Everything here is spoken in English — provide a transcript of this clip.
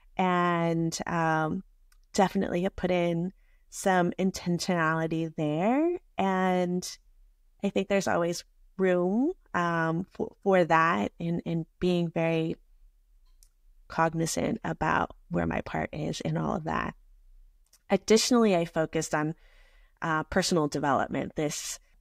and um, definitely have put in some intentionality there. And I think there's always room um, for, for that and, being very cognizant about where my part is in all of that. Additionally, I focused on uh, personal development this